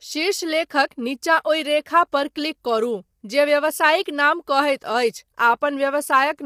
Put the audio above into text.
शीर्षलेखक नीचाँ ओहि रेखा पर क्लिक करू जे व्यावसायिक नाम कहैत अछि आ अपन व्यवसायक